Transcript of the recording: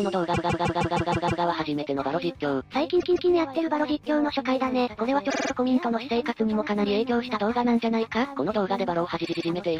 の動画は初めてのバロ実況。最近やってるバロ実況の初回だね。これはチョコミントの私生活にもかなり影響した動画なんじゃないかこの動画でバロを始めて以